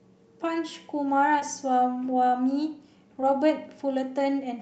Punch Coomaraswamy Robert Fullerton and